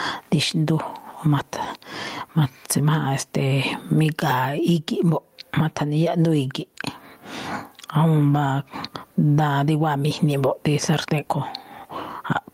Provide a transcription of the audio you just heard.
dí xndú, ma̱ta̱-ma̱tse̱májáanꞌ, e̱ste̱e̱, mi̱ga̱a̱ i̱gi̱ꞌ mbo̱ꞌ, ma̱tha̱ne yaꞌduun i̱gi̱ꞌ awúun mbáa daan dí wáa mijndi mbo̱ꞌ, dí sartéen kho̱. A̱ꞌkho̱